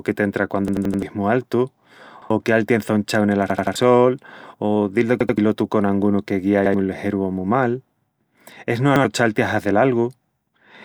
que t'entra quandu subis mu altu,.. o queal-ti ençonchau nel arcensol o dil de copilotu con angunu que guíai mu ligeru o mu mal... Es no arrochal-ti a hazel algu.